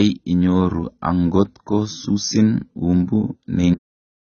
inyoru angot ko susin umbu neinfected